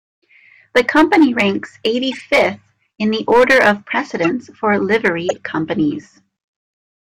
The Company ranks eighty-fifth in the order of precedence for Livery Companies.